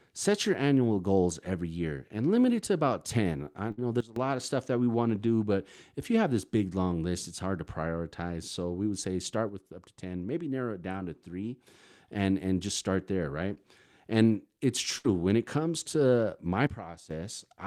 set your annual goals every year and limit it to about 10. I know there's a lot of stuff that we want to do, but if you have this big long list, it's hard to prioritize. So we would say start with up to 10, maybe narrow it down to 3 and and just start there, right? And it's true when it comes to my process,